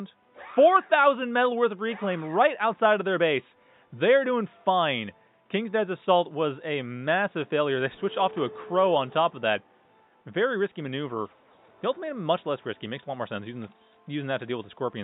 4,000 metal worth of reclaim right outside of their base. They're doing fine. Kingstad's assault was a massive failure. They switched off to a crow on top of that. Very risky maneuver. The ultimatum much less risky. Makes a lot more sense using this, using that to deal with the scorpions.